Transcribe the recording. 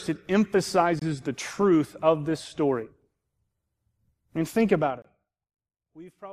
it emphasizes the truth of this story. I mean, think about it. We've